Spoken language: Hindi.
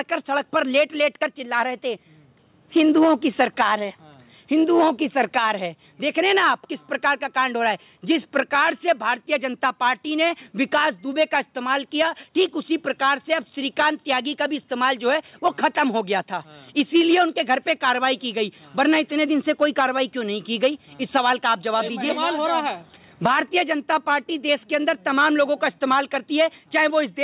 कर सड़क पर लेट लेट कर चिल्ला रहे थे हिंदुओं की सरकार है हाँ। हिंदुओं की सरकार है देख रहे हैं ना आप किस प्रकार का कांड हो रहा है जिस प्रकार से भारतीय जनता पार्टी ने विकास दुबे का इस्तेमाल किया ठीक उसी प्रकार से अब श्रीकांत त्यागी का भी इस्तेमाल जो है वो खत्म हो गया था हाँ। इसीलिए उनके घर पे कार्रवाई की गई हाँ। वरना इतने दिन से कोई कार्रवाई क्यों नहीं की गई इस सवाल का आप जवाब दीजिए भारतीय जनता पार्टी देश के अंदर तमाम लोगों का इस्तेमाल करती है चाहे वो इस